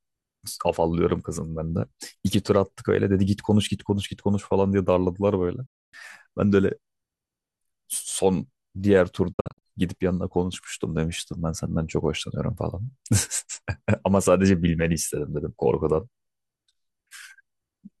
afallıyorum kızın ben de. İki tur attık öyle. Dedi git konuş git konuş git konuş falan diye darladılar böyle. Ben de öyle son diğer turda gidip yanına konuşmuştum demiştim. Ben senden çok hoşlanıyorum falan. Ama sadece bilmeni istedim dedim korkudan.